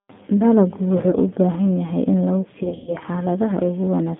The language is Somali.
Dalaggu wuxuu u baahan yahay in lagu kaydiyo xaaladaha ugu wanaagsan